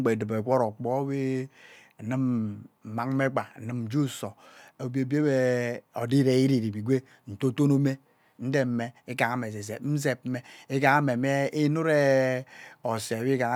gba egwut okpoo ewee ndem-me kpaa nmeme gea-uso obie-obie wea odõõ erugwurube igwea, ndodo mea udeme igame ezezep, nzep-me, eghame enut-ea õse we-egwi